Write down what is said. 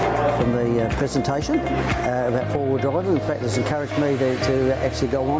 from the uh, presentation uh, about four-wheel driving. In fact, it's encouraged me to, to actually go on